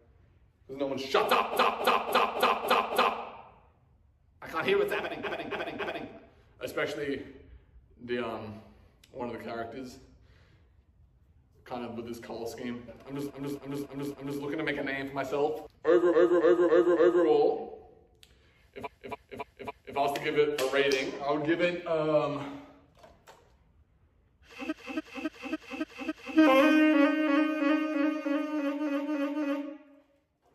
because no one shut up. I can't hear what's happening, especially the um, one of the characters, kind of with this color scheme. I'm just looking to make a name for myself. Overall, if I was to give it a rating, I would give it, um,